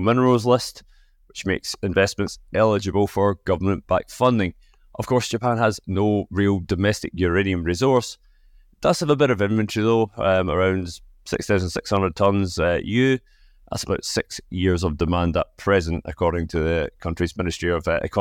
minerals list, which makes investments eligible for government backed funding. Of course, Japan has no real domestic uranium resource. Does have a bit of inventory though, um, around 6,600 tons uh, U. That's about six years of demand at present, according to the country's Ministry of uh, Economy,